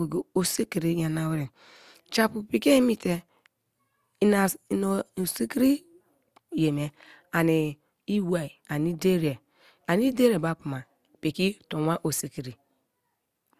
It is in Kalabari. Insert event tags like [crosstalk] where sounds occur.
go-go-e osikri nyana wer, japu piki emite [hesitation] ina osikri yeme iwa ani iderie, ani iderie baapu ma piki tonwa osikri